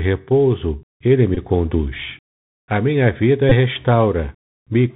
repouso, ele me conduz. A minha vida restaura. Me